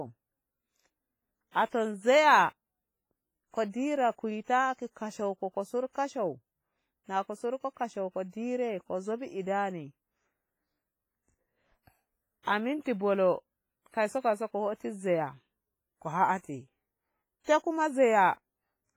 a to zeya ko dira kuita ki kashau ko sur kashau na ko surko kashau ko dire ko zob idani a minti bolo kaso kaso ko hoti zeya ko hate te kuma zeya